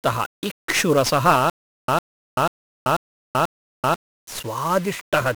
इक्षुरसः स्वादिष्टः